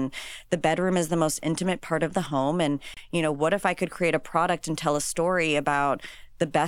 And the bedroom is the most intimate part of the home. And, you know, what if I could create a product and tell a story about the best